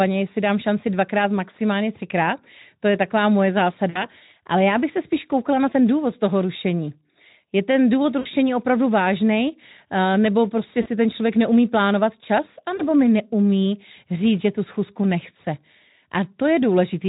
jestli dám šanci dvakrát, maximálně třikrát. To je taková moje zásada. Ale já bych se spíš koukala na ten důvod toho rušení. Je ten důvod rušení opravdu vážný, eh, nebo prostě si ten člověk neumí plánovat čas, anebo mi neumí říct, že tu schůzku nechce? A to je důležité,